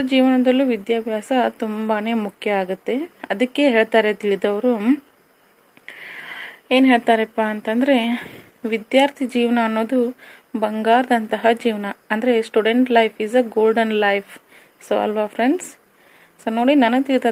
ಜೀವನದಲ್ಲೂ ವಿದ್ಯಾಭ್ಯಾಸ ತುಂಬಾ ಮುಖ್ಯ ಆಗುತ್ತೆ ಅದಕ್ಕೆ ಹೇಳ್ತಾರೆ ತಿಳಿದವರು ಏನು ಹೇಳ್ತಾರಪ್ಪ ಅಂತಂದರೆ ವಿದ್ಯಾರ್ಥಿ ಜೀವನ ಅನ್ನೋದು ಬಂಗಾರದಂತಹ ಜೀವನ ಅಂದರೆ student life is a golden life so ಅಲ್ವಾ ಫ್ರೆಂಡ್ಸ್ ಸೊ ನೋಡಿ ನನಗೆ